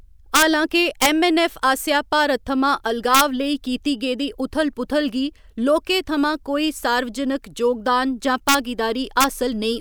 हालां के ऐम्मऐन्नऐफ्फ आसेआ भारत थमां अलगाव लेई कीती गेदी उथल पुथल गी लोकें थमां कोई सार्वजनक जोगदान जां भागीदारी हासल नेईं